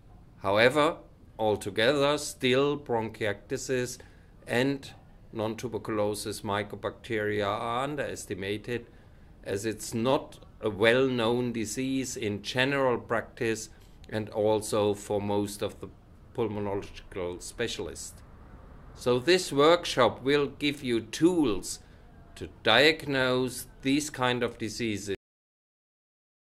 However, altogether, still bronchiectasis and non tuberculosis mycobacteria are underestimated as it's not a well known disease in general practice and also for most of the pulmonological specialists. So, this workshop will give you tools to diagnose these kind of diseases